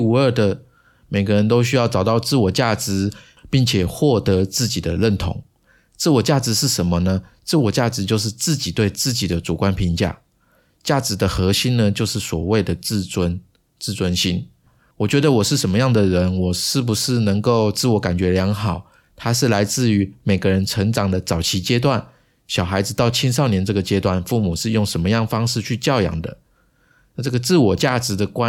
无二的，每个人都需要找到自我价值，并且获得自己的认同。自我价值是什么呢？自我价值就是自己对自己的主观评价，价值的核心呢，就是所谓的自尊、自尊心。我觉得我是什么样的人，我是不是能够自我感觉良好？它是来自于每个人成长的早期阶段，小孩子到青少年这个阶段，父母是用什么样方式去教养的？那这个自我价值的关